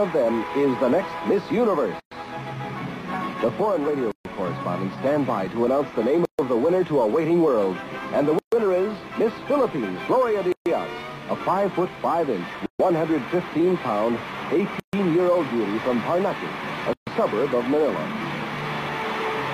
of them is the next Miss Universe. The foreign radio correspondents stand by to announce the name of the winner to a waiting world. And the winner is Miss Philippines Gloria Diaz, a 5-foot 5-inch, 115-pound, 18-year-old beauty from Paranaque, a suburb of Manila.